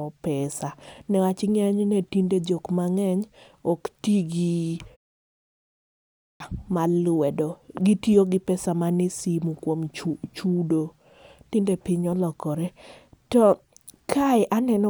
pesa. Newach ing'eyo ni tinde jok mang'eng ok ti gi mar lwedo. Gitiyo gi pesa manie simu, kuom chu chudo. Tinde piny olokore. To kae aneno